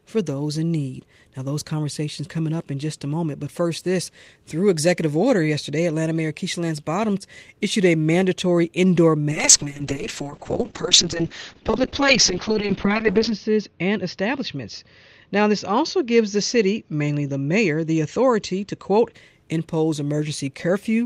for those in need. Now, those conversations coming up in just a moment. But first, this through executive order yesterday, Atlanta Mayor Keisha Lance Bottoms issued a mandatory indoor mask mandate for, quote, persons in public place, including private businesses and establishments. Now, this also gives the city, mainly the mayor, the authority to, quote, impose emergency curfew